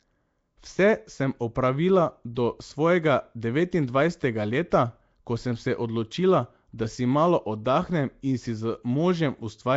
Vse sem opravila do svojega devetindvajsetega leta, ko sem se odločila, da si malo oddahnem in si z možem